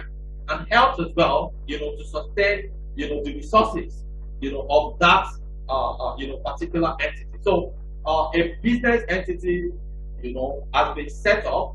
and helps as well, you know, to sustain, you know, the resources you know, of that, uh, uh, you know, particular entity. So uh, a business entity, you know, has been set up